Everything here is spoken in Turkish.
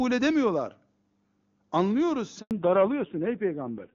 edemiyorlar. Anlıyoruz sen daralıyorsun ey peygamber.